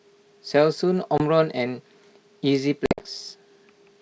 Selsun Omron and Enzyplex